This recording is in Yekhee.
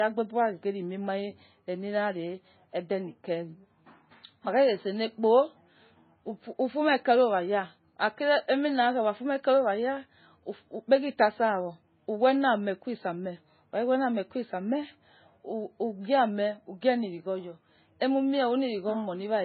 khai mie mare rehiye edele khe ri ukha ghe itsese lekpo ufumi owa ta ukha fume okerowa ya ukpege tasa ughe wame kue isame, ukage wame kue isame le ughame ughe li igwooi yoi emu mie uye igwooi mo luwa